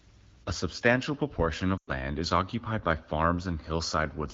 A substantial proportion of land is occupied by farms and hillside